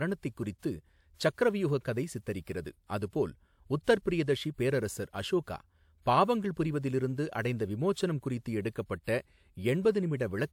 மரணத்தைக் குறித்து சக்ரவ்யூஹ கதை சித்தரிக்கிறது, அது போல் உத்தர்ப்ரியதஷி பேரரசர் அஷோகா பாவங்கள் புரிவதிலிருந்து அடைந்த விமோசனம் குறித்து எடுக்கப்பட்ட எண்பது நிமிட